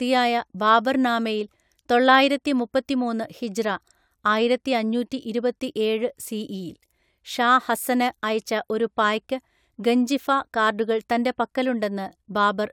കൃതിയായ ബാബർനാമയിൽ, തൊള്ളായിരത്തി മുപ്പത്തിമൂന്നു ഹിജ്റ (ആയിരത്തിഅഞ്ഞൂറ്റി ഇരുപത്തിഏഴു സി.ഇ.) ഷാ ഹസ്സന് അയച്ച ഒരു പായ്ക്ക് ഗഞ്ചിഫ കാർഡുകൾ തന്റെ പക്കലുണ്ടെന്ന് ബാബർ